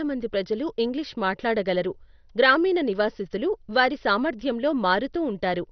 మంది ప్రజలు ఇంగ్లీష్ మాట్లాడగలరు, గ్రామీణ నివాసితులు వారి సామర్థ్యంలో మారుతూ ఉంటారు.